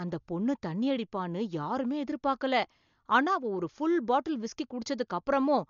அந்தப் பொண்ணு தண்ணியடிப்பான்னு யாருமே எதிர்பார்க்கல, ஆனா அவ ஒரு ஃபுல் பாட்டில் விஸ்கி குடிச்சதுக்கு அப்புறமும்